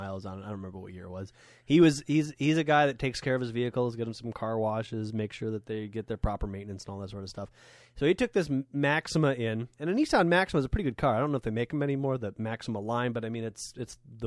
miles on it. I don't remember what year it was. He was he's he's a guy that takes care of his vehicles, get them some car washes, make sure that they get their proper maintenance and all that sort of stuff. So he took this Maxima in, and a Nissan Maxima is a pretty good car. I don't know if they make them anymore, the Maxima line, but I mean it's it's the